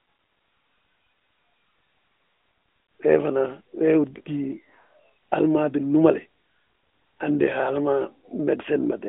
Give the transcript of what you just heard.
We fana wee gí, hal maa ttin númale, hande Haala mmegsedimate,